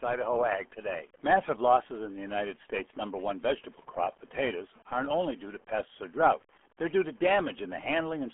Idaho Ag Today. Massive losses in the United States' number one vegetable crop, potatoes, aren't only due to pests or drought, they're due to damage in the handling and